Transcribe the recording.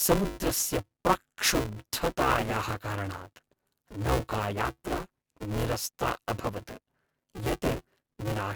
समुद्रस्य प्रक्षुब्धतायाः कारणात् नौकायात्रा निरस्ता अभवत्, यत्